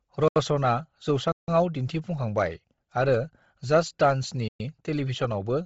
रोशना जौसांआव दिन्थिफुंखांबाय आरो 'जस्ट डांस' नि टेलिभिजनावबो